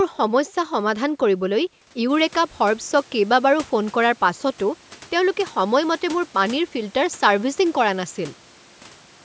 সমস্যা সমাধান কৰিবলৈ ইউৰেকা ফ'ৰ্বছক কেইবাবাৰো ফোন কৰাৰ পাছতো তেওঁলোকে সময়মতে মোৰ পানীৰ ফিল্টাৰ ছাৰ্ভিচিং কৰা নাছিল।